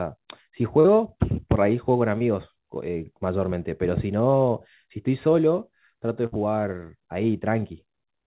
sea, si juego, pues, por ahí juego con amigos co- eh, mayormente, pero si no, si estoy solo, trato de jugar ahí, tranqui.